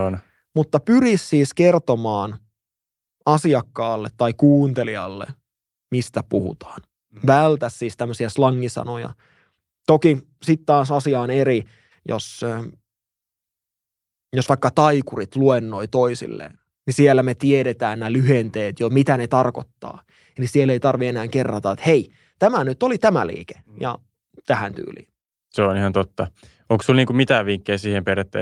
on. Mutta pyri siis kertomaan asiakkaalle tai kuuntelijalle, mistä puhutaan. Mm. Vältä siis tämmöisiä slangisanoja. Toki sitten taas asia on eri, jos, jos vaikka taikurit luennoi toisilleen, niin siellä me tiedetään nämä lyhenteet jo, mitä ne tarkoittaa. Eli siellä ei tarvitse enää kerrata, että hei – tämä nyt oli tämä liike mm. ja tähän tyyliin. Se on ihan totta. Onko sinulla niinku mitään vinkkejä siihen periaatteessa,